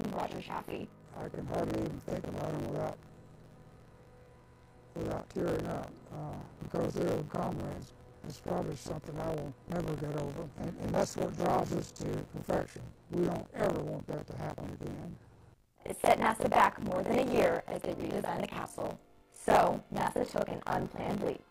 and Roger Chaffee. I can hardly even think about them without, without tearing up uh, because they were comrades. It's probably something I will never get over. And, and that's what drives us to perfection. We don't ever want that to happen again. It set NASA back more than a year as they redesigned the capsule. So NASA took an unplanned leap.